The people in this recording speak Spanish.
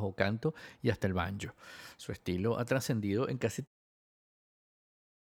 canto y hasta el banjo. Su estilo ha trascendido en casi tres generaciones musicales y al día de